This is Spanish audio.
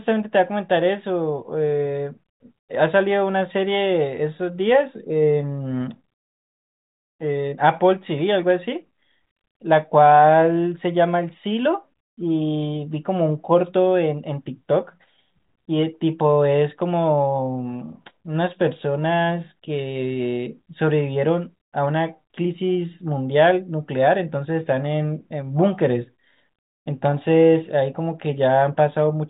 justamente te voy a comentar eso. eh, ha salido una serie esos días en, en Apple TV, algo así, la cual se llama El Silo y vi como un corto en, en TikTok Y eh, tipo es como mm, unas personas que sobrevivieron a una crisis mundial nuclear, entonces están en, en búnkeres. Entonces ahí como que ya han pasado